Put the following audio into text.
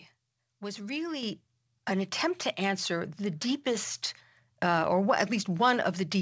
was really an attempt to answer the deepest, uh, or what, at least one of the